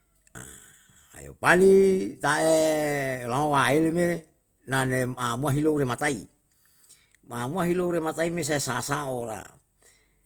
yopali ta'e yolama waele me nanem amuwa hilou rematai, mamuwa hilou rematai me sai sa'a sa'a ora